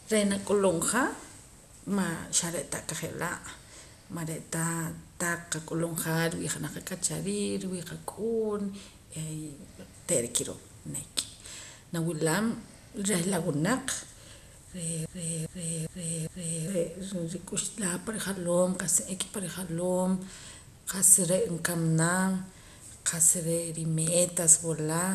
Reh nak'ulub' ja ma xare'ta ka je'laa man re'ta taq qak'ulub'ja riwii' janaj qak'achariik riwii' qak'uun onteera kiroo nek' nawilam reh la winaq reh re' rik'uxlaa pan rijaloom qa'sa nik'a pan rijaloom qa'sa re' nkamana qa'sa re' rimetas wula